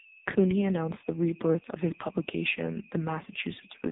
Cooney announced the rebirth of his publication in "The Massachusetts